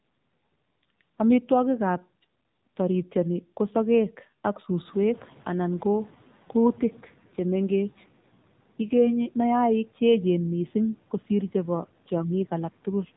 Amitwogikab taritiani ko sokek ak suswek anan ko kuutik che mengech, ikenyi mayaik che echen mising kosir chebo tiongik alak tugul.